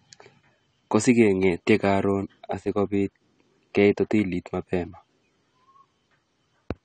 Kosikeng'etye karon asikopit keit hotelit mapema.